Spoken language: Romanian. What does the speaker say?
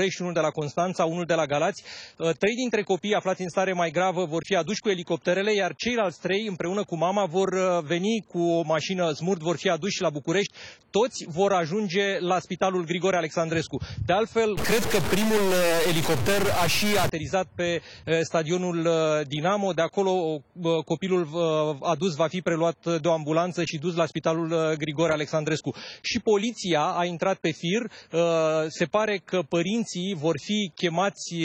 unul de la Constanța, unul de la Galați. Uh, trei dintre copii aflați în stare mai gravă vor fi aduși cu elicopterele, iar ceilalți trei, împreună cu mama, vor uh, veni cu o mașină smurt, vor fi aduși la București. Toți vor ajunge la spitalul Grigore Alexandrescu. De altfel, cred că primul uh, elicopter a și aterizat pe stadionul Dinamo. De acolo copilul adus va fi preluat de o ambulanță și dus la spitalul Grigore Alexandrescu. Și poliția a intrat pe fir. Uh, se pare că părinții vor fi chemați